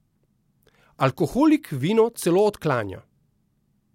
Alkoholik vino celo odklanja.